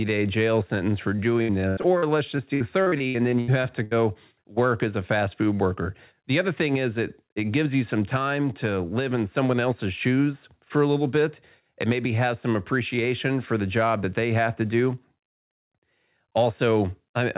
day jail sentence for doing this, or let's just do 30 and then you have to go work as a fast food worker. The other thing is it it gives you some time to live in someone else's shoes for a little bit and maybe have some appreciation for the job that they have to do. Also, I,